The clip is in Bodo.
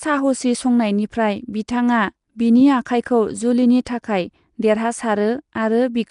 साहसि संनायनिफ्राय, बिथांआ बिनि आखाइखौ जुलिनि थाखाय देरहासारो आरो